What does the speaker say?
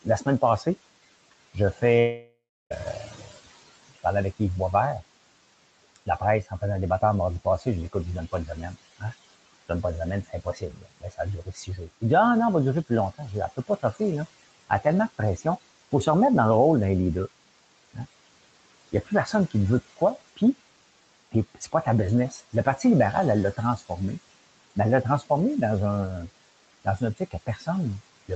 La semaine passée, je fais. je parlais avec Yves Boisvert, la presse, en faisant un débatteur mardi passé. Je dis écoute, je ne donne pas de semaine. Je hein. Je donne pas une semaine, c'est impossible. Ben, ça a duré six jours. Il dit ah non, ça va durer plus longtemps. Je dis elle peut pas toffer, là. Elle a tellement de pression. Il faut se remettre dans le rôle d'un leader. Hein. Il n'y a plus personne qui te veut de quoi, puis c'est pas ta business. Le Parti libéral, elle l'a transformé. Mais elle l'a transformé dans, un, dans une optique que personne le